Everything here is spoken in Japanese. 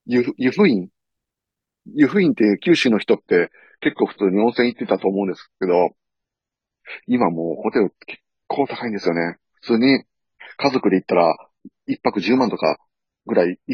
湯布、湯布院湯布院って九州の人って結構普通に温泉行ってたと思うんですけど、今もうホテル結構高いんですよね。普通に家族で行ったら一泊10万とかぐらいい